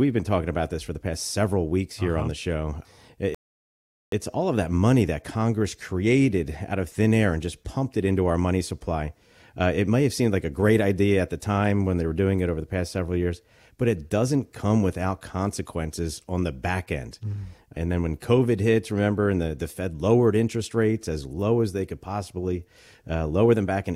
we've been talking about this for the past several weeks here uh-huh. on the show. It's all of that money that Congress created out of thin air and just pumped it into our money supply. Uh, it may have seemed like a great idea at the time when they were doing it over the past several years, but it doesn't come without consequences on the back end. Mm. And then when COVID hits, remember, and the, the Fed lowered interest rates as low as they could possibly uh, lower them back in